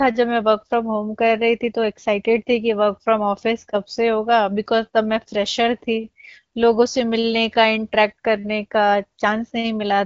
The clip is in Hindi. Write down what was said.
था जब मैं वर्क फ्रॉम होम कर रही थी तो एक्साइटेड थी कि वर्क फ्रॉम ऑफिस कब से होगा बिकॉज तब मैं फ्रेशर थी लोगों से मिलने का इंटरेक्ट करने का चांस नहीं मिला